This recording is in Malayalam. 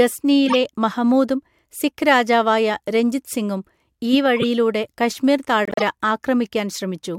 ഗസ്‌നിയിലെ മഹമൂദും സിഖ് രാജാവായ രഞ്ജിത് സിംഗും ഈ വഴിയിലൂടെ കശ്മീർ താഴ്‌വര ആക്രമിക്കാൻ ശ്രമിച്ചു.